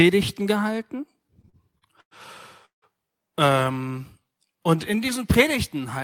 Predigten gehalten. Ähm, und in diesen Predigten